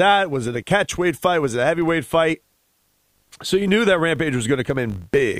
at. Was it a catchweight fight? Was it a heavyweight fight? So you knew that Rampage was going to come in big,